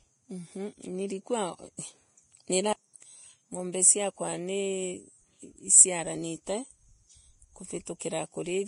Mmh Niliua Nirai Ngombe siakwa niciaranite